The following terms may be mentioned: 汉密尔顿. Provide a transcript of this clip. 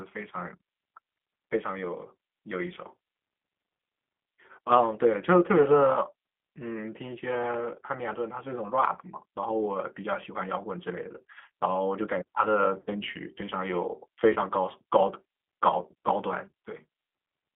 非常非常有有一手。嗯，对，就是特别是，嗯，听一些汉密尔顿，它是一种 rap 嘛，然后我比较喜欢摇滚之类的，然后我就感觉他的编曲非常有非常高高高高端，对，